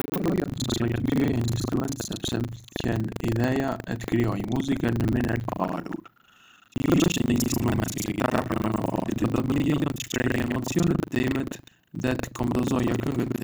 preferoja të mësoja të luaja në një instrument sepse më pëlqen ideja e të krijoj muzikë në mënyrë të pavarur. Të luash në një instrument si gitara o pianoforti do të më lejonte të shprehja emocionet të imet dhe të kompozoja këngët